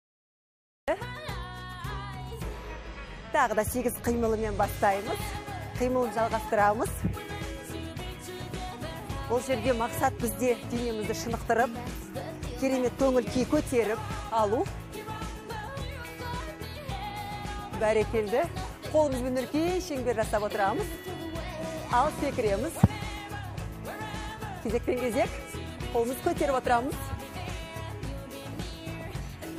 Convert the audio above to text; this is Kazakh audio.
тағы да сегіз қимылымен бастаймыз қимылын жалғастырамыз бұл жерде мақсат бізде денемізді шынықтырып керемет көңіл күй көтеріп алу бәрекелді қолымызбен үлкен шеңбер жасап отырамыз ал секіреміз кезекпен кезек Қолымыз көтеріп отырамыз